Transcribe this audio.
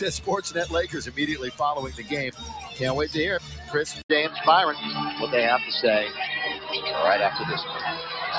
Sportsnet Lakers immediately following the game. Can't wait to hear Chris, James, Byron, what they have to say right after this one.